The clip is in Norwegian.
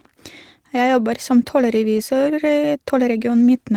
Jeg jobber som tollrevisor i Tollregion